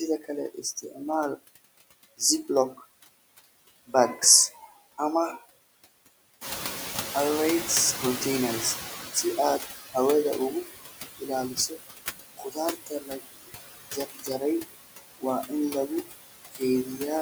Sidoo kale, isticmaal zip-lock bags ama airtight containers si aad hawada uga ilaaliso. Khudaarta la jarjaray waa in lagu kaydiyaa